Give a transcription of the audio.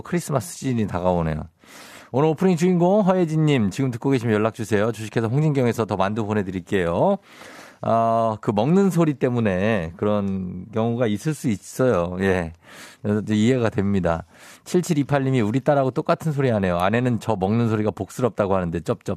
크리스마스 시즌이 다가오네요. 오늘 오프닝 주인공 허예진님, 지금 듣고 계시면 연락주세요. 주식회사 홍진경에서 더 만두 보내드릴게요. 아, 그 먹는 소리 때문에 그런 경우가 있을 수 있어요. 예. 그래서 이해가 됩니다. 7728님이 우리 딸하고 똑같은 소리 하네요. 아내는 저 먹는 소리가 복스럽다고 하는데, 쩝쩝,